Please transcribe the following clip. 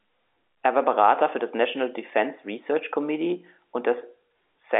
Er war Berater für das National Defense Research Committee und das